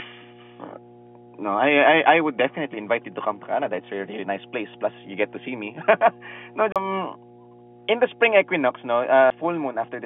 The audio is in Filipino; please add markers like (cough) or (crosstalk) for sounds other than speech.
if no, I, I I would definitely invite you to come to Canada. It's a really nice place. Plus, you get to see me. (laughs) no, just Um, in the spring equinox, no, uh, full moon after the